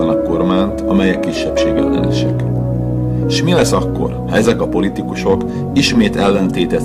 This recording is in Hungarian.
kormányt, amelyek kisebbségellenesek. És mi lesz akkor, ha ezek a politikusok ismét ellentétet